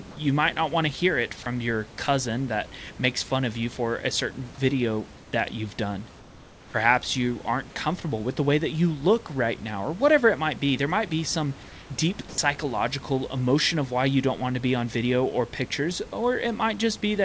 you might not want to hear it from your cousin that makes fun of you for a certain video that you've done. Perhaps you aren't comfortable with the way that you look right now, or whatever it might be. There might be some deep psychological emotion of why you don't want to be on video or pictures, or it might just be that